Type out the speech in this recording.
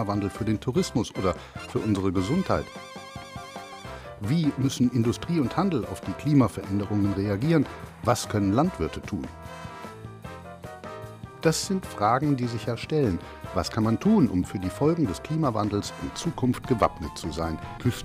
Klimawandel für den Tourismus oder für unsere Gesundheit? Wie müssen Industrie und Handel auf die Klimaveränderungen reagieren? Was können Landwirte tun? Das sind Fragen, die sich ja stellen. Was kann man tun, um für die Folgen des Klimawandels in Zukunft gewappnet zu sein?